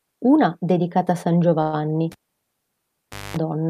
una dedicata a S. Giovanni, Madonna.